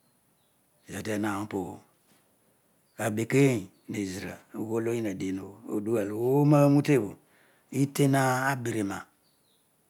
zodi eham opobho abekein hezira ughool oyiinngo y gbiriria